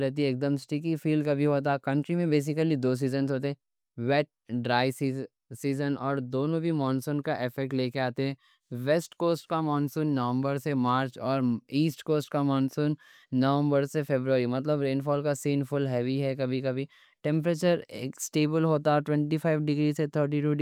رہتی، اکدم سٹکی فیل کبھی ہوتا۔ کنٹری میں بسیکلی دو سیزنز ہوتے: ویٹ ڈرائی سیزن، اور دونوں بھی مانسون کا ایفیکٹ لے کے آتے ہیں۔ ویسٹ کوسٹ کا مانسون نومبر سے مارچ، اور ایسٹ کوسٹ کا مانسون نومبر سے فروری۔ مطلب رین فال کا سین فل ہیوی ہے، کبھی کبھی ٹیمپریچر ایک سٹیبل ہوتا،